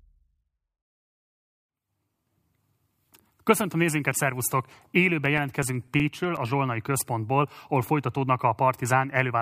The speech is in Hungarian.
Köszöntöm nézőinket, szervusztok! Élőben jelentkezünk Pécsről, a Zsolnai Központból, ahol folytatódnak a partizán